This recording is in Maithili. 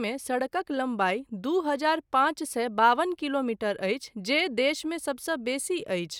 सड़कक लम्बाई दू हजार पाँच सए बावन किलोमीटर अछि जे देशमे सबसँ बेसी अछि।